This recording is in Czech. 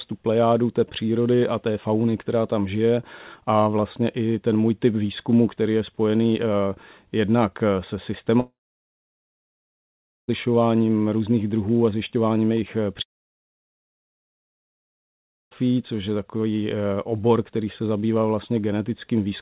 tu plejádu té přírody a té fauny, která tam žije a vlastně i ten můj typ výzkumu, který je spojený eh, jednak eh, se systematikou, rozlišováním různých druhů a zjišťováním jejich eh, filogeografií, což je takový obor, který se zabývá vlastně genetickým